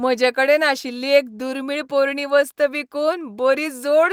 म्हजेकडेन आशिल्ली एक दुर्मीळ पोरणी वस्त विकून बरी जोड